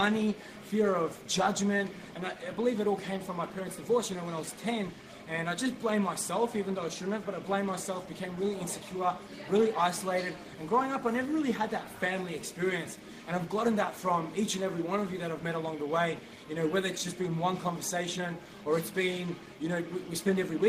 money, fear of judgment. And I, I believe it all came from my parents' divorce, you know, when I was 10. And I just blamed myself, even though I shouldn't have, but I blamed myself, became really insecure, really isolated. And growing up, I never really had that family experience. And I've gotten that from each and every one of you that I've met along the way. You know, whether it's just been one conversation or it's been, you know, we, we spend every week